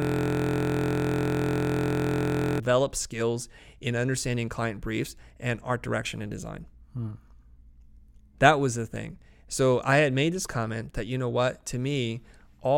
develop skills in understanding client briefs and art direction and design. Hmm. That was the thing. So I had made this comment that, you know what, to me,